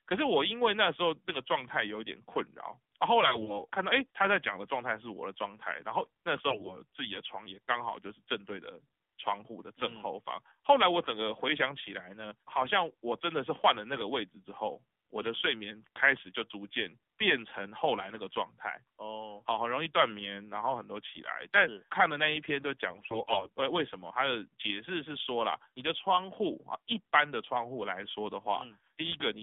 可是我因为那时候那个状态有点困扰。啊！后来我看到，哎，他在讲的状态是我的状态。然后那时候我自己的床也刚好就是正对的窗户的正后方。后来我整个回想起来呢，好像我真的是换了那个位置之后，我的睡眠开始就逐渐。变成后来那个状态哦，好很容易断眠，然后很多起来。但看了那一篇就讲说哦，为为什么？他的解释是说啦，你的窗户啊，一般的窗户来说的话，第一个